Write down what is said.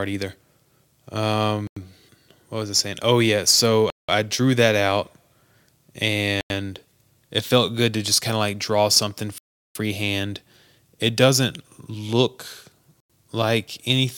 either. Um, what was I saying? Oh yeah, so I drew that out, and it felt good to just kind of like draw something freehand. It doesn't look like